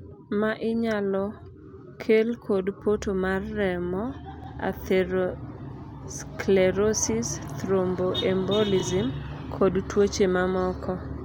ma inyalo kel kod poto mar remo (atherosclerosis, thromboembolism) kod tuoche mamoko